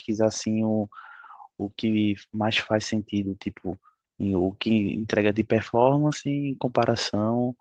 pesquisar, assim, o, o que mais faz sentido, tipo, em- o que entrega de performance em comparação